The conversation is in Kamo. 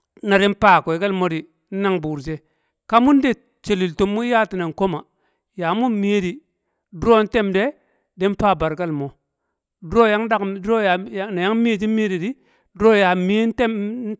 a di fa a kwekel mo̱ di̱, nnang bu̱u̱r she, ka mun de̱ so lil tum mun yatin ar koma, ya mun yatin an koma, ya mun miye di duro̱n tem de, din faa barkal mo. bure̱ yang dakum du̱ro̱ yang na ya yang miye shi miye de di, du̱ro̱ yar nmi̱ye te̱m-